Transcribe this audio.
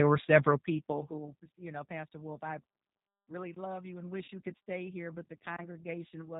were several people who, you know, Pastor Wolff, I really love you and wish you could stay here, but the congregation